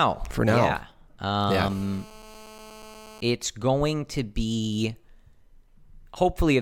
now. For now, yeah. Um, yeah. It's going to be hopefully a